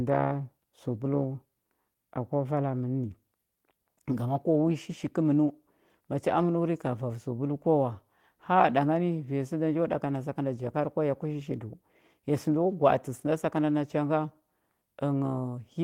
nda sabulu a kwa vala mən ni ngama ko wi shishi kəmənəu macha məno rika vavə sabul kwa wa haaɗa ngani vanya sə da njo ɗaka na sakanda jakarəu kwa yah ku shishi ndəu ya sə ndo gwa atə skanda nda nacha nga ənghəu